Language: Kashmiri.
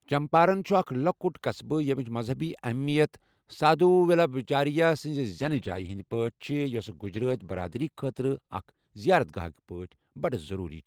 چمپارن چھُ اکھ لۄکُٹ قصبہٕ یَمٕچ مذہبی اَہمِیَت سادو ولابھچاریہ سنٛز زیٚنہٕ جایہِ ہنٛد پٲٹھۍ چھِ یوٚس گجراتی برادٔری خٲطرٕ اکھ زیارت گاہٕک پٲٹھۍ بڑٕ ضروٗری